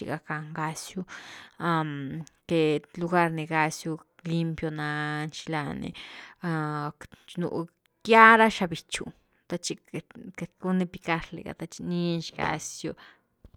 gackan gasiu, que lugar ni gasiu limpio nani xila ni gya ra xab bichúh te chi queity-queity guni picar liga chi nix gasiu.